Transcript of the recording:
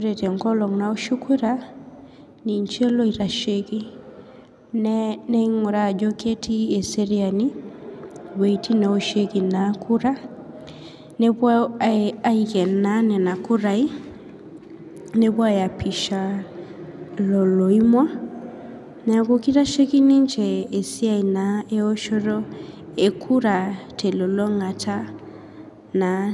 ore tenkolong naoshi kura nincheboitasheki ninguraa ajo ketii eseriani wuetin naoshieki kura nepuo aiken nona pishai nepuo aiapisha ilo oimua neaku kitasheki ninye esiai eoshoto ekura telulungata na